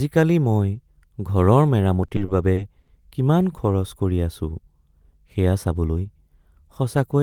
আজিকালি মই ঘৰৰ মেৰামতিৰ বাবে কিমান খৰচ কৰি আছো সেয়া চাবলৈ সঁচাকৈয়ে